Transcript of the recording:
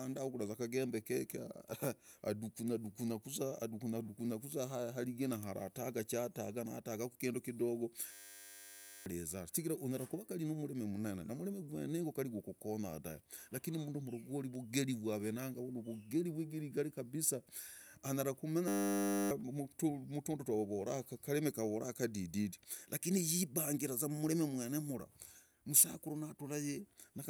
kandi avuguraza kagembe keke adukunya dukunya kuzaa harigina hara ataga chataga matagaku kindu kidogo variza chigira unyara kari kuvaa numrimi umnene. numrimi gwenigwo gokonya dae lakini umndu mrogori vogeri vwavenangavwo novogeri vwagirigari kabisaa anyara komenya mtundu twovora mkarimi kadidi lakini lakini yibangiraza mmurimi mwene mra msakuru natura yira